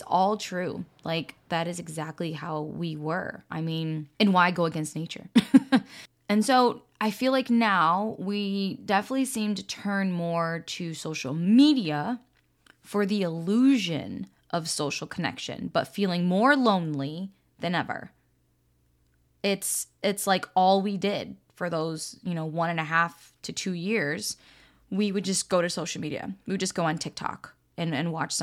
all true. Like that is exactly how we were. I mean, and why go against nature? and so I feel like now we definitely seem to turn more to social media for the illusion of social connection, but feeling more lonely than ever. It's it's like all we did for those, you know, one and a half to two years, we would just go to social media. We would just go on TikTok and, and watch